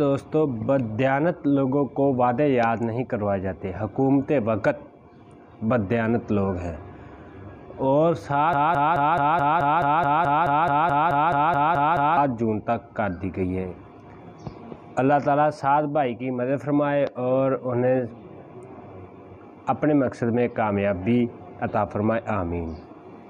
दोस्तों बदयानत लोगों को वादे याद नहीं करवाए जाते हकूमत वक़्त बदयानत लोग हैं और सात सात जून तक कर दी गई है अल्लाह ताला सात भाई की मदद फरमाए और उन्हें अपने मकसद में कामयाबी अता फरमाए आमीन